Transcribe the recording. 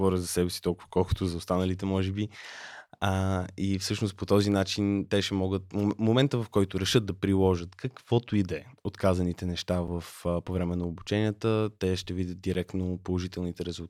говоря за себе си толкова, колкото за останалите, може би. А, и всъщност по този начин те ще могат, момента в който решат да приложат каквото и да е отказаните неща в, по време на обученията, те ще видят директно положителните